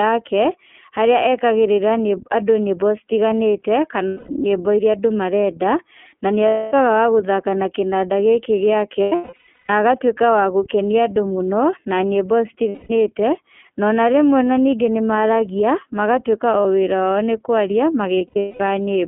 yake harĩa ekagĩrĩra nyĩmbo, andũ nyĩmbo citiganĩte kana nyĩmbo iria andũ marenda. Na nĩatuĩkaga wa gũthaka na kĩnanda gĩkĩ gĩake na agatũĩka wa gũkenia andũ mũno na nyĩmbo citiganĩte. No ona rĩmwe ona ningĩ nĩ maragia magatuĩka wĩra wao nĩ kwaria magĩkĩraga nyĩmbo.